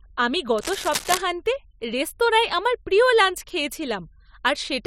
আমি গত সপ্তাহান্তে রেস্তোরাঁয় আমার প্রিয় লাঞ্চ খেয়েছিলাম আর সেটা